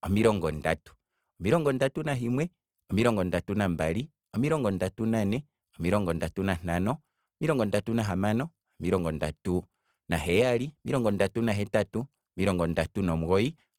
omilongo ndatu, omilongo ndatu nahimwe, omilongo ndatu nambali, omilongo ndatu nandatu, omilongo ndatu nane, omilongo ndatu nantano, omilongo ndatu nahamano, omilongo ndatu naheyali, omilongo ndatu nahetatu, omilongo ndatu nomugoyi,